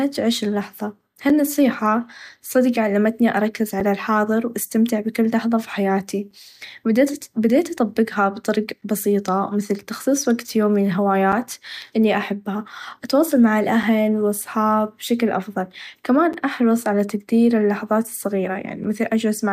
عيش اللحظه هالنصيحه صدق علمتني أركز على الحاظر و أستمتع بكل لحظه في حياتي بديت اطبقا بطريقه بسيطه مثل تخصيص وقت يومي لهويات إني احبها اتواصل مع الاهل و اصحاب بشكل افظل كمان احرص على تقدير اللحظات الصغيره مثل أچلس مع